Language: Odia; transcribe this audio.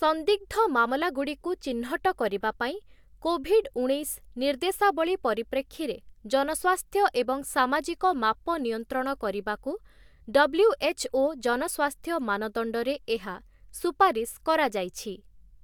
ସନ୍ଦିଗ୍ଧ ମାମଲାଗୁଡ଼ିକୁ ଚିହ୍ନଟ କରିବା ପାଇଁ କୋଭିଡ ଉଣେଇଶ ନିର୍ଦ୍ଦେଶାବଳୀ ପରିପ୍ରେକ୍ଷୀରେ ଜନସ୍ୱାସ୍ଥ୍ୟ ଏବଂ ସାମାଜିକ ମାପ ନିୟନ୍ତ୍ରଣ କରିବାକୁ ଡବ୍ଲ୍ୟୁଏଚ୍‌ଓ ଜନସ୍ୱାସ୍ଥ୍ୟ ମାନଦଣ୍ଡରେ ଏହା ସୁପାରିଶ୍ କରାଯାଇଛି ।